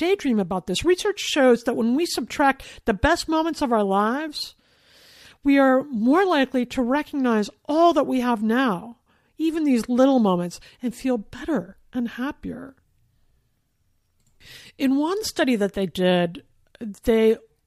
Daydream about this. Research shows that when we subtract the best moments of our lives, we are more likely to recognize all that we have now, even these little moments, and feel better and happier. In one study that they did, they